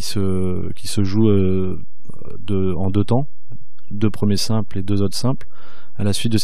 se, qui se jouent en deux temps, deux premiers simples et deux autres simples. À la suite de